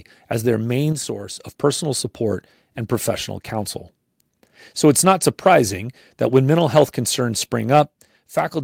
as their main source of personal support and professional counsel. So it's not surprising that when mental health concerns spring up, faculty will